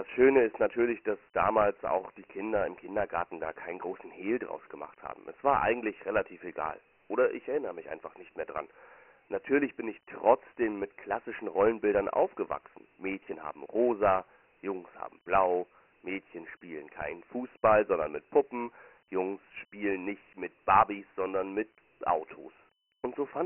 Das Schöne ist natürlich, dass damals auch die Kinder im Kindergarten da keinen großen Hehl draus gemacht haben. Es war eigentlich relativ egal. Oder ich erinnere mich einfach nicht mehr dran. Natürlich bin ich trotzdem mit klassischen Rollenbildern aufgewachsen. Mädchen haben rosa, Jungs haben blau, Mädchen spielen keinen Fußball, sondern mit Puppen, Jungs spielen nicht mit Barbies, sondern mit Autos. Und so fand